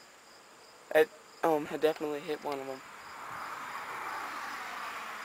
I, oh I definitely hit one of them.